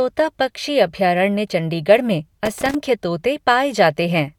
तोता पक्षी अभयारण्य चंडीगढ़ में असंख्य तोते पाए जाते हैं।